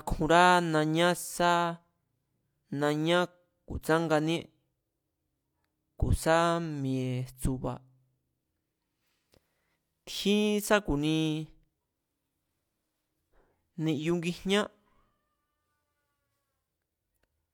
Tsakjunrá nañá sá nañá ku̱tsánganíé, ku̱ sá mi̱e̱ jtsu̱ba̱. Tjín sá ku̱ni ni̱yu ngijñá,